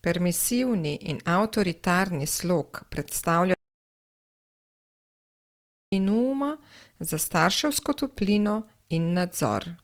Permisivni in avtoritarni slog predstavljata kontinuuma za starševsko toplino in nadzor.